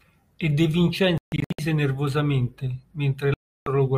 E De Vincenzi rise nervosamente, mentre lo